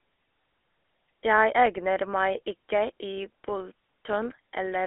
- Jeg egner meg ikke i Bolton eller